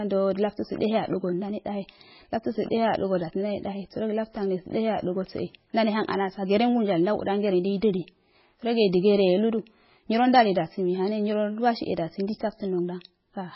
nandogi jaftusu dehey adugo jo ndere jahey aduguttse ndene hu anaga gerengu ndelu ndawujudan gore ndidulu sirogi edugese eludo niro nduwaiu dasi mihun niro nuwasi eeh dasi ndisafttum nogan ahh